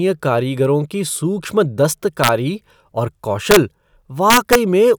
कारीगरों की सूक्ष्म दस्तकारी और कौशल वाकई में